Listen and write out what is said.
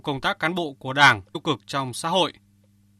công tác cán bộ của Đảng, cực trong xã hội.